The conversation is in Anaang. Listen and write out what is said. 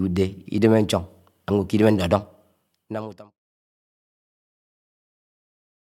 ide idém aćho̱n. ánwó ké, Idém̱ adó̱dón. Nṉam̱a úto nkpo ntele, ánṉa ńká ké. inemechit núṉ ńyọn ké